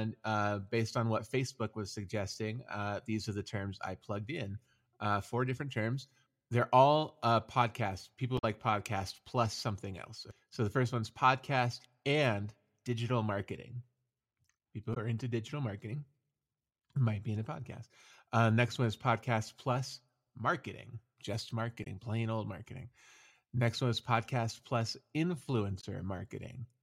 uh, based on what Facebook was suggesting, uh, these are the terms I plugged in. Uh, four different terms. They're all uh, podcasts. People like podcast plus something else. So the first one's podcast and digital marketing. People who are into digital marketing might be in a podcast. Uh, next one is podcast plus marketing, just marketing, plain old marketing. Next one is podcast plus influencer marketing.